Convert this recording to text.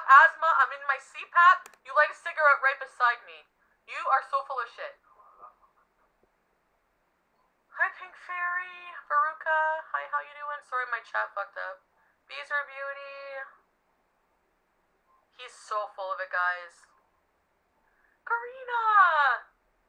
asthma. I'm in my CPAP. You light a cigarette right beside me. You are so full of shit. Hi, Pink Fairy. Veruca. Hi, how you doing? Sorry, my chat fucked up. Bees are beauty so full of it, guys. Karina!